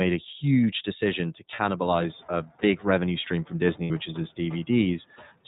made a huge decision to cannibalize a big revenue stream from Disney, which is his DVDs,